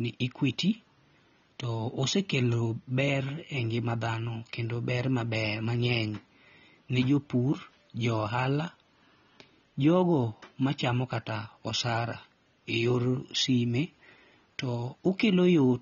ni Equity to osekelo ber mang'eny engima dhano kendo ber mang'eny, jogo ma jopur, jo ohala jogo machamo kata osara eyor sime to okelo yot